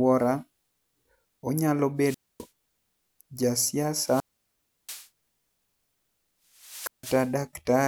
aluora onyalo jasiasa daktari